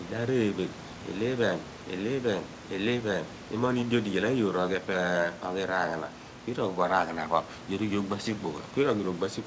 ilo arepheegh ilo iphen ilo iphen imooghni dio di iyaal ayoor o ghi ragha na ku yoor oghi bo raghaa na pho yoor ughi oophoogh asikpo ghan ku yoor